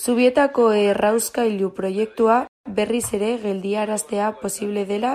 Zubietako errauskailu proiektua berriz ere geldiaraztea posible dela